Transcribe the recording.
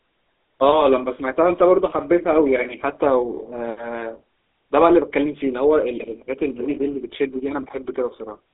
اه لما سمعتها انت برضه حبيتها قوي يعني حتى و... آه ده بقى اللي بتكلم فيه اللي هو ال- الحاجات الجديدة اللي بتشد دي انا بحب كده بصراحة